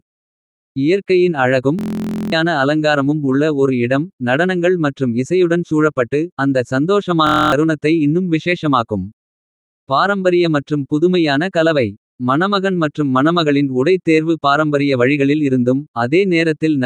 இயற்கையின் அழகும். எளிமையான அலங்காரமும் உள்ள ஒரு இடம். நடனங்கள் மற்றும் இசையுடன் சூழப்பட்டு. அந்த சந்தோஷமான தருணத்தை இன்னும் விசேஷமாக்கும். பாரம்பரிய மற்றும் புதுமையான கலவை மணமகன். மற்றும் மணமகளின் உடைத் தேர்வு பாரம்பரிய வழிகளில் இருந்தும். அதே நேரத்தில்